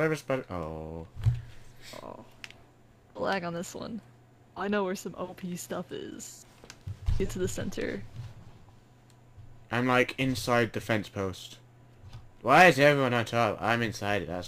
whatever's better. Oh. Oh. Lag on this one. I know where some OP stuff is. Get to the center. I'm like inside the fence post. Why is everyone on top? I'm inside it. That's